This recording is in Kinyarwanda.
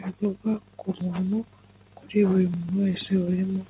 ibinyobwa ku buntu kuri buri muntu wese uri mu